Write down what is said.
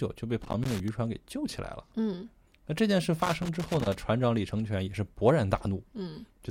久就被旁边的渔船给救起来了。嗯。那这件事发生之后呢？船长李成全也是勃然大怒，嗯，就